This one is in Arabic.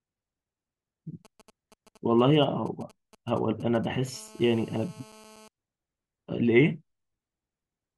والله يا هو هو انا بحس يعني انا ليه